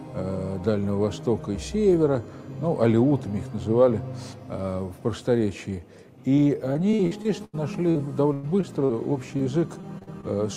э, Дальнего Востока и Севера, ну, алиутами их называли э, в просторечии. И они, естественно, нашли довольно быстро общий язык э, с